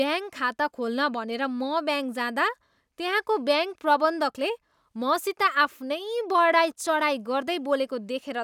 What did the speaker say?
bank खाता खोल्न भनेर म ब्याङ्क जाँदा त्यहाँको ब्याङ्क प्रबन्धकले मसित आफ्नै बढाइचढाई गर्दै बोलेको देखेर